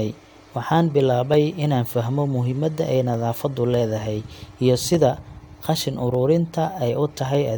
waxaan bilaabay inaan fahmo muhiimadda ay nadaafaddu leedahay iyo sida qashin ururinta ay u tahay